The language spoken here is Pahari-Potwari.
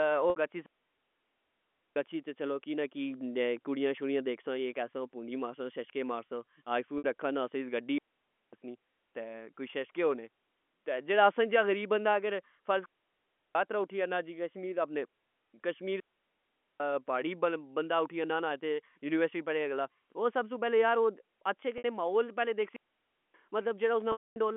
او گچھی گچھی تہ کی نا کی کڑیا شڑیاں دیکھسا پونڈی مارساں ششکے مارسا آئی فون رکھا نا ہوسی گڈی کوئی ششکے ہونے ,جیڑا اساں جیا غریب بندا فرض دیہات نا اٹھی آنا جے کشمیر پہاڑی بندا اٹھی آنانا کہ یونیورسٹی پڑھے اگلا او اچھسی تہ محول پہلے دیکھسی تہ جیڑا اسنا ہون